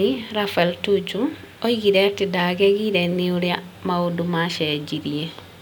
Raphael Tuju, oigire atĩ ndaagegire nĩ ũrĩa maũndũ maacenjirie.